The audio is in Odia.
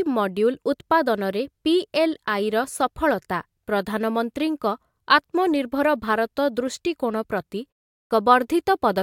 ମଡ୍ୟୁଲ ଉତ୍ପାଦନରେ ପି.ଏଲ୍.ଆଇ. ର ସଫଳତା ପ୍ରଧାନମନ୍ତ୍ରୀଙ୍କ ଆତ୍ମନିର୍ଭର ଭାରତ ଦୃଷ୍ଟିକୋଣ ପ୍ରତି ଏକ ବର୍ଦ୍ଧିତ